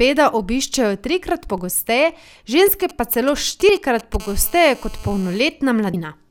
obiščejo trikrat pogosteje, ženske pa celo štirikrat pogosteje kot polnoletna mladina.